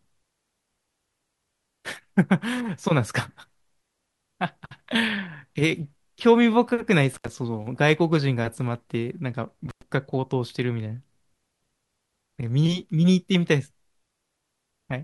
そうなんですか。え、興味深くないですその外国人が集まって、なんか物価高騰してるみたいな。え見に、見に行ってみたいです。はい。